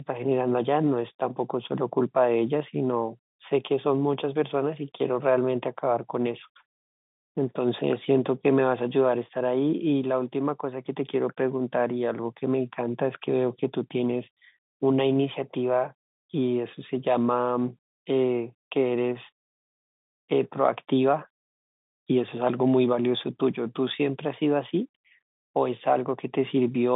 está generando allá no es tampoco solo culpa de ella, sino sé que son muchas personas y quiero realmente acabar con eso. Entonces siento que me vas a ayudar a estar ahí y la última cosa que te quiero preguntar y algo que me encanta es que veo que tú tienes una iniciativa y eso se llama eh, que eres eh, proactiva y eso es algo muy valioso tuyo. ¿Tú siempre has sido así? o es algo que te sirvió,